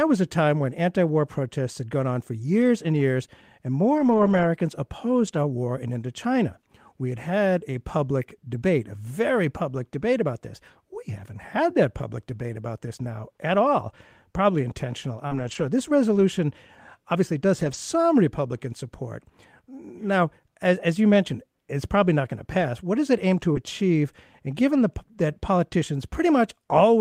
was a time when anti war protests had gone on for years and years, and more and more Americans opposed our war in Indochina we had had a public debate, a very public debate about this we haven't had that public debate about this now at all. Probably intentional, I'm not sure. This resolution obviously does have some Republican support. Now, as, as you mentioned, it's probably not going to pass. What does it aim to achieve? And given the, that politicians pretty much always